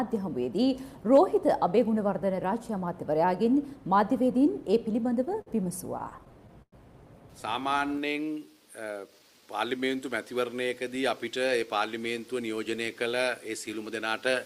මාධ්‍ය හමුවේදී රෝහිත අබේගුණවර්ධන රාජ්‍ය අමාත්‍යවරයාගෙන් මාධ්‍යවේදීන් ඒ පිළිබඳව විමසුවා. සාමාන්‍යයෙන් පාර්ලිමේන්තු මැතිවරණයකදී අපිට ඒ පාර්ලිමේන්තුව නියෝජනය කළ ඒ සියලුම දෙනාට